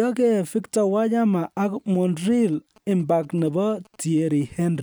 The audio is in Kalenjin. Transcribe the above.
Victor Wanyama ak Montreal Impact nebo Thiery Henry